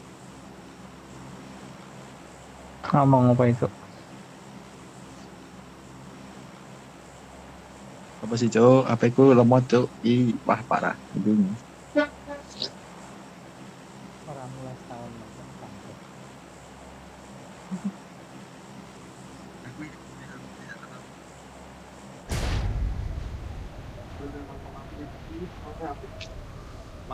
aku ngomong apa itu apa sih cowok apa aku lemot cowok ih wah parah itu